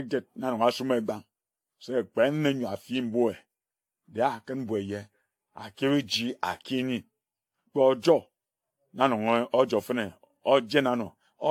jid na anoga asum egba se kpe nne nne afi mbui de akun mbui eye akeb eji aki nyi kpe ojor na nonge ojor fene ojen anor